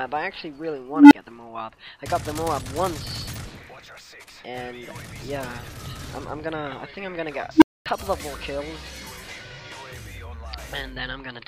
I actually really want get the Moab. I got the Moab once. And yeah. I'm, I'm gonna, I think I'm gonna get couple of more kills. And then I'm gonna